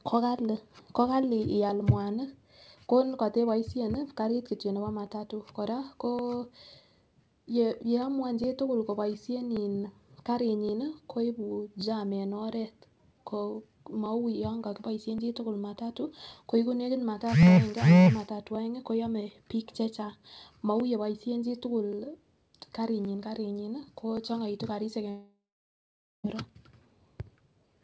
kokali ko Kali eial muanik ko koteboshen karit kityok nebo matatu. Koraa ko yeamun chitukul koboishen in karinyin nii ko ibu jarm en oret mou yon kokiboishen chitukul matatu ko iku nekit matatu aenge ana ko matatu oengi koyome bik chechang mou yeboishen chitukul karinyin karinyin ko chongoitu karishek koraa.